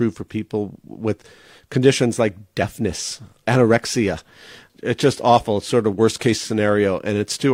approved for people with conditions like deafness, anorexia. It's just awful. It's sort of worst case scenario, and it's to